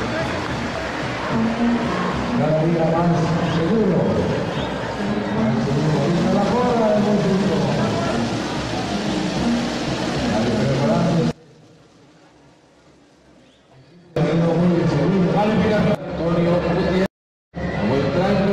cada día más seguro. Más seguro.